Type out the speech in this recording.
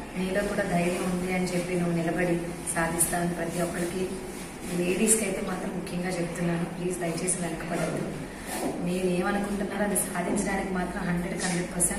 నీలో కూడా ధైర్యం ఉంది అని చెప్పి నువ్వు నిలబడి సాధిస్తాను ప్రతి ఒక్కరికి లేడీస్కి అయితే మాత్రం ముఖ్యంగా చెప్తున్నాను ప్లీజ్ దయచేసి వెనకపడద్దు మీరు ఏమనుకుంటున్నారో అది సాధించడానికి మాత్రం హండ్రెడ్ హండ్రెడ్ పర్సెంట్